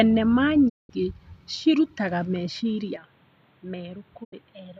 Thenema nyingĩ cirutaga meciria merũ kũrĩ